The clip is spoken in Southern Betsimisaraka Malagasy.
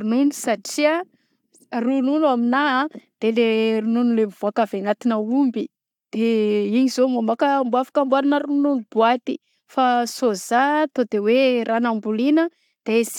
ronono satria s- ronono aminahy de le ronono le mivoaka avy anatina omby de igny zao mamaôka mbô afaka amboarina ronono boaty fa sôza to de hoe raha nambolina de sy